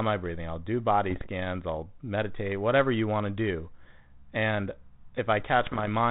my breathing. I'll do body scans, I'll meditate, whatever you want to do. And if I catch my mind